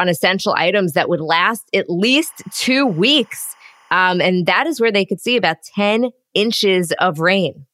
on essential items that would last at least two weeks. Um, and that is where they could see about 10 inches of rain.